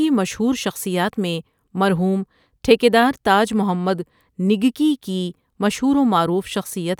کی مشہور شخصیات میں مرحوم ٹھیکیدار تاج محمد نگکی کی مشہور و معروف شخصیت